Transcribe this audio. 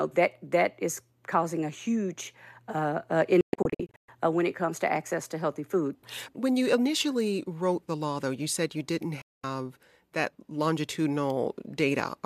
that that is causing a huge uh, uh, inequity uh, when it comes to access to healthy food. When you initially wrote the law, though, you said you didn't have that longitudinal data